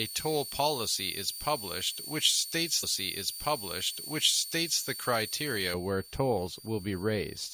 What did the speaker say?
A toll policy is published which states the criteria where tolls will be raised.